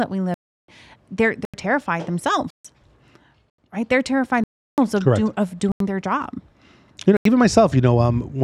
that we live they're they're terrified themselves, right? They're terrified themselves of do, of doing their job. You know, even myself, you know, um, when